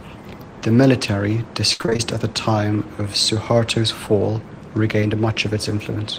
The military, disgraced at the time of Suharto's fall, regained much of its influence.